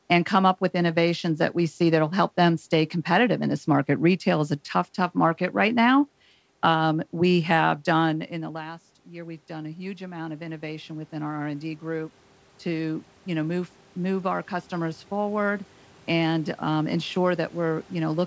and come up with innovations that we see that'll help them stay competitive in this market retail is a tough tough market right now um, we have done in the last year we've done a huge amount of innovation within our r&d group to you know move move our customers forward and um, ensure that we're you know